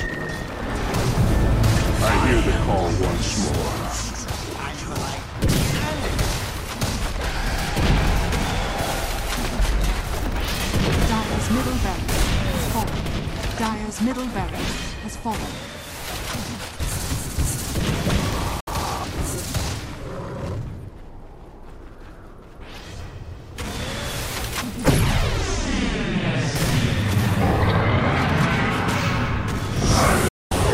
I hear the call once more. Dire's middle barracks has fallen. Dire's middle barracks has fallen.